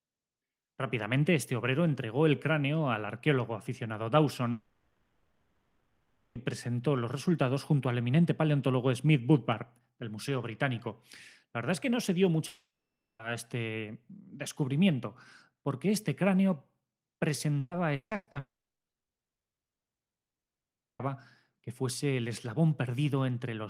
Rápidamente este obrero entregó el cráneo al arqueólogo aficionado Dawson, presentó los resultados junto al eminente paleontólogo Smith Woodward, del Museo Británico. La verdad es que no se dio mucha a este descubrimiento, porque este cráneo presentaba exactamente esperaba que fuese el eslabón perdido entre los